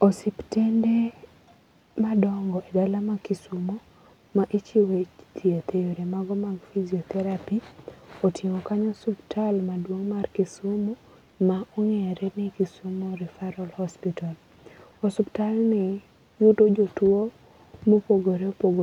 Osiptende madongo e dala ma Kisumo ma ichiwe thieth e yore mago mag physiotherapy oting'o kanyo osuptal maduong mar Kisumu ma ong'ere ni Kisumu Referral Hospital. Osuptal ni yudo jotuo mopogore opogore